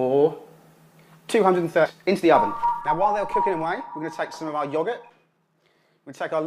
230 into the oven. Now while they're cooking away, we're going to take some of our yogurt, we're going to take our